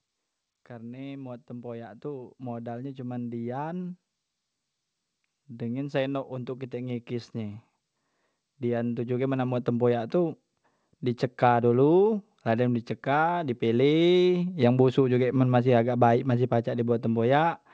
karne muat tempoyak tu modalnye cuma dian dengen sendok untuk kite ngikes nye, dian tu juga men nak mbuat tempuyak tu di ceka dulu na dem di ceka di pileh yang busok juge men masih agak baek masih pacak dibuat tempuyak